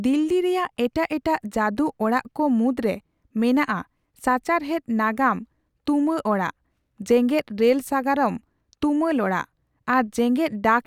ᱫᱤᱞᱞᱤ ᱨᱮᱭᱟᱜ ᱮᱴᱟᱜ ᱮᱴᱟᱜ ᱡᱟᱫᱩ ᱚᱲᱟᱜ ᱠᱚ ᱢᱩᱫᱨᱮ ᱢᱮᱱᱟᱜᱼᱟ ᱥᱟᱪᱟᱨᱦᱮᱫ ᱱᱟᱜᱟᱢ ᱛᱩᱢᱟᱹᱚᱲᱟᱜ, ᱡᱮᱜᱮᱫ ᱨᱮᱞ ᱥᱟᱜᱟᱨᱟᱢ ᱛᱩᱢᱟᱞᱚᱲᱟᱜ ᱟᱨ ᱡᱮᱜᱮᱫ ᱰᱟᱠ